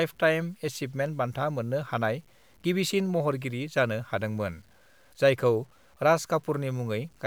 lifetime achievement बान्था मोन्नो हानाय गिबिसिन महरगिरि जानो हादोंमोन, जायखौ राज कापूरनि मुङै